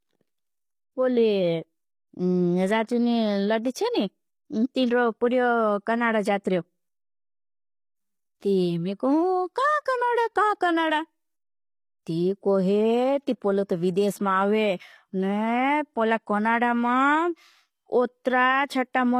पोले जाती नी लड़ी चे नी तीनरो पुरियो कनाड़ा जात रहो। ती में कहू कहा कनाड़ा कहा कनाड़ा ती कोहे ती पोलो। ता विदेश मा आवे ने पोला कनाड़ा मा उत्रा छटा